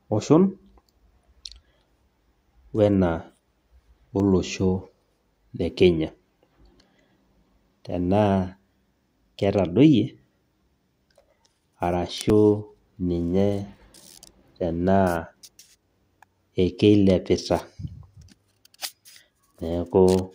oshon wena olosho le Kenya, tanaa ketadoiye, arashu ninye ekeilepita, metaa